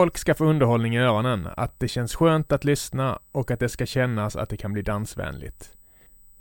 folk ska få underhållning i öronen, att det känns skönt att lyssna och att det ska kännas att det kan bli dansvänligt.